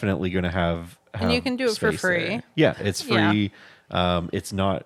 definitely going to have, have, and you can do it for free. There. Yeah, it's free. Yeah. Um, it's not